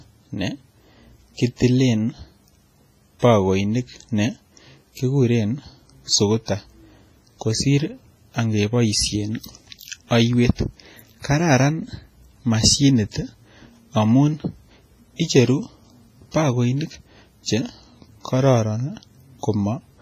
ne kitilen bakoinik ne kiguren sukuta kosir ange boishen oiwet. Kararan mashinit amun icheru bakoinik che kororon ii komo